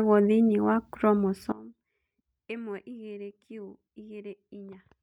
thĩinĩ wa chromosome 12q24.